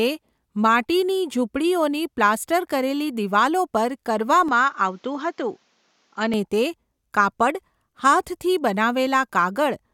માટીની ઝૂંપડીઓની પ્લાસ્ટર કરેલી દિવાલો પર કરવામાં આવતું હતું અને તે કાપડ, હાથથી બનાવેલા કાગળ